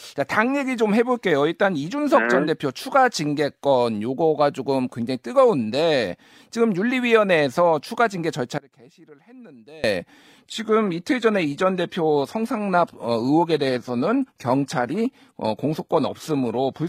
자, 당 얘기 좀 해볼게요. 일단 이준석 네. 전 대표 추가 징계권 요거가 조금 굉장히 뜨거운데 지금 윤리위원회에서 추가 징계 절차를 개시를 했는데 지금 이틀 전에 이전 대표 성상납 어, 의혹에 대해서는 경찰이 어, 공소권 없음으로